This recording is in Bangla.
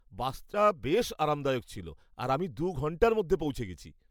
বাসটা বেশ আরামদায়ক ছিল আর আমি দু ঘন্টার মধ্যে পৌঁছে গেছি।